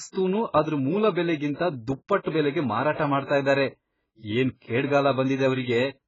ವಸ್ತುನೂ ಅದ್ರ್ ಮೂಲ ಬೆಲೆಗಿಂತ ದುಪ್ಪಟ್ಟ್ ಬೆಲೆಗೆ ಮಾರಾಟ ಮಾಡ್ತಾ ಇದಾರೆ. ಏನ್ ಕೇಡ್ಗಾಲ ಬಂದಿದೆ ಅವ್ರಿಗೆ!